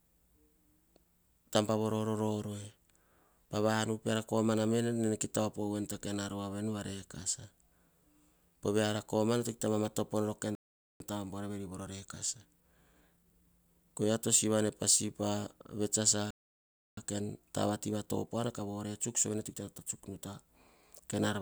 taba voro rurue, pa vanu koma na peara na kita op vi inu taba vare kasa po veara to kita mamatopo noro kain taba varekasa po veara to kita mamatopo noro kain tara buanavi voro rekasa. Ko yia to sivi an pa ti sivi pa vets as a taba va ti vatopuana. Sove ne to kita nata tsuk nu. Kain ar